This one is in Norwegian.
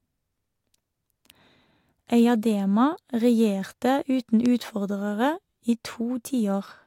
Eyadema regjerte uten utfordrere i to tiår.